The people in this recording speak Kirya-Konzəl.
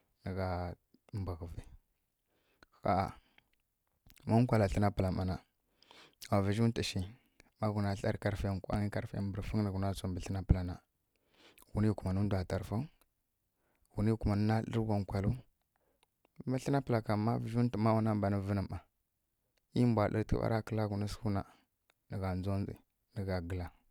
nǝgha mbaghǝvi ɦaa, ma nkwala tlǝna pǝla ˈmana wa vǝzji ntwu shi maghuna tlari karfe nkwangy karfde mbrǝfingy na wghunir kumanǝ ndwa tarfau ghunir kuman na lǝ́rǝ kwan nkwalu ma tlǝna pǝla ma vǝzjuntwǝ ma e mbwa lǝ́tǝghú ɓara kǝla ghunǝ sǝghuna nǝgha ndzondzi nigha gǝla